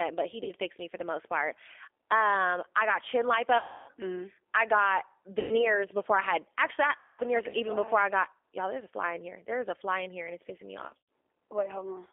but he did fix me for the most part. Um, I got chin lipo. Mm. I got veneers before I had. Actually, I, veneers even fly. before I got. Y'all, there's a fly in here. There's a fly in here, and it's pissing me off. Wait, hold on.